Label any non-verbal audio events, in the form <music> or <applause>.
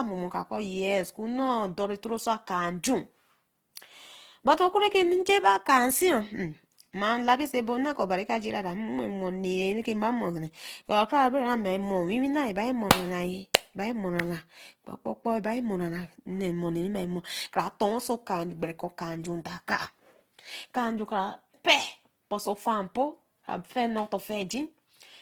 momo oka kɔ̃ yes kɔ̃nor dore tro oso akaa nju but oku enu ja ba’ akabi ih ma labi oso ɛbo nna kɔ̃ obari ka jira-ɛh nmomoni reke reba mo <unintelligible> krabe oh mẽ mo owiwi naa reba nara yẽ kpo kpo reba mora nee monẽ re mi mo kra dorso akaa ju gbere kɔ̃ akaa ju dor akaa kaa ju kra pee boso ofa-n-mpo kra pee nee ɛta offiijii